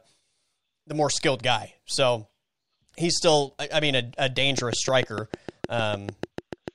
the more skilled guy. So he's still, I, I mean, a, a, dangerous striker. Um,